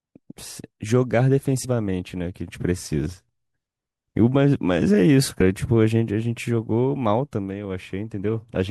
Se- Jogar defensivamente, né? Que a gente precisa. E o- Mas, mas é isso, cara. Tipo, a gente, a gente jogou mal também, eu achei, entendeu? A